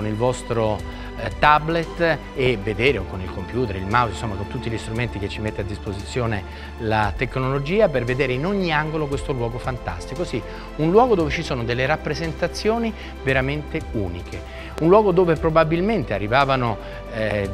con il vostro eh, tablet e vedere o con il computer, il mouse, insomma con tutti gli strumenti che ci mette a disposizione la tecnologia per vedere in ogni angolo questo luogo fantastico, sì, un luogo dove ci sono delle rappresentazioni veramente uniche, un luogo dove probabilmente arrivavano eh,